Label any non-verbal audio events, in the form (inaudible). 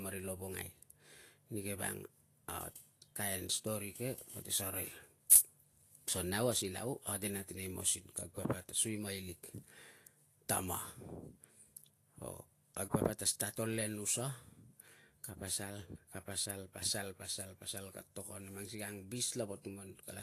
a ri lovongai, nike vanga kain story ke kate sarai (noise) so nau a silau, ate nat i nei masin, kag papa ta suimailik tama. Kag papa ta start ol e nusa, ka pasal, ka pasal, pasal, pasal, pasal ka tokon a mang sikei a angbis lava tuman kala